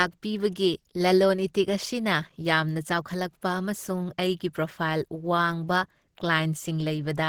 ꯄꯤꯕꯒꯤ ꯂꯂꯣꯟ ꯏꯇꯤꯛ ꯑꯁꯤꯅ ꯌꯥꯝꯅ ꯆꯥꯎꯈꯠꯂꯛꯄ ꯑꯃꯁꯨꯡ ꯑꯩꯒꯤ ꯄ꯭ꯔꯣꯐꯥꯏ꯭ꯜ ꯋꯥꯡꯕ ꯀ꯭ꯂꯥꯏꯟ꯭ꯇꯁꯤꯡ ꯂꯩꯕꯗ